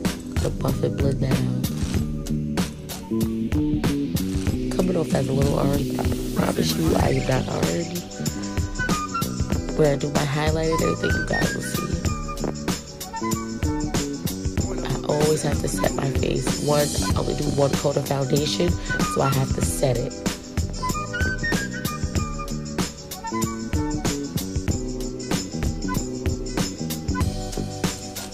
gonna buff and blend that out. Domino's have a little orange, but I promise you I am not orange. Where I do my highlight and everything, you guys will see. I always have to set my face. Once I only do one coat of foundation, so I have to set it.